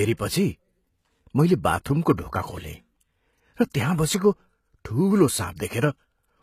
आँधीबेहरीपछि मैले बाथरुमको ढोका खोलेँ र त्यहाँ बसेको ठुलो साँपलाई देखेर